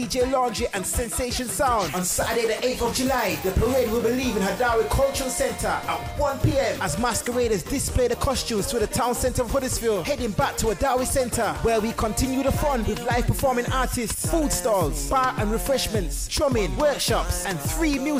DJ Laundry and Sensation Sound. On Saturday, the 8th of July, the parade will be leaving Hudawi Cultural Centre at 1 pm as masqueraders display the costumes through the town centre of Huddersfield, heading back to Hudawi Centre where we continue the fun with live performing artists, food stalls, bar and refreshments, drumming, workshops, and three music